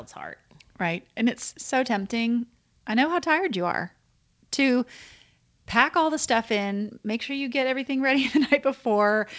heart. Right. And it's so tempting. I know how tired you are to pack all the stuff in, make sure you get everything ready the night before,